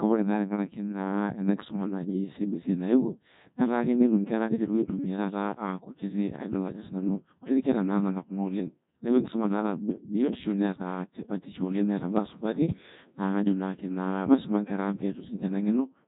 ore tenkaraki ena kisuma najii CBC nayewuo netaa kengenu enkera nesioki aitumia aa kutiti kera na nana Kuna oleng neeku enkisuma nataa tipat netaa biotisho netaa mbaa supati neeku kajo maisuma Nkera ang pee etum ninche enangeno